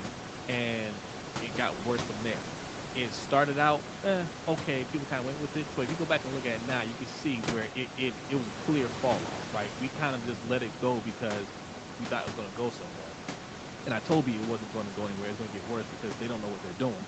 and it got worse from there it started out eh, okay. People kind of went with it, but if you go back and look at it now, you can see where it it it was a clear fall off. Right, we kind of just mm-hmm. let it go because we thought it was going to go somewhere, and I told you it wasn't going to go anywhere. It's going to get worse because they don't know what they're doing,